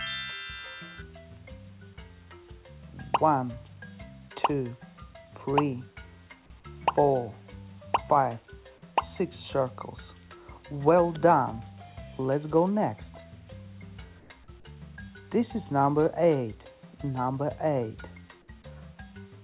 One, two, three, four, five, six circles. Well done. Let's go next. This is number eight. Number eight.